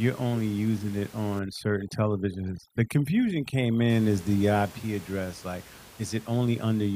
you're only using it on certain televisions. The confusion came in is the IP address. Like, is it only under